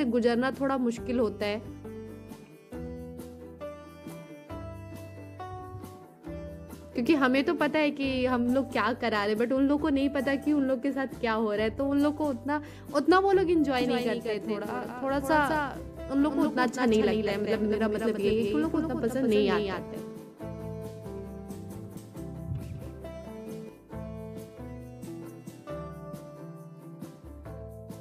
गुजरना थोड़ा मुश्किल होता है क्योंकि हमें तो पता है कि हम लोग क्या करा रहे बट उन लोग को नहीं पता कि उन लोग के साथ क्या हो रहा है तो उन लोग को उतना उतना वो लोग इन्जॉय नहीं करते थोड़ा थोड़ा सा उन लोग को उतना अच्छा नहीं लगता है मतलब मेरा मतलब यही है कि उन लोग को उतना पसंद नहीं आता है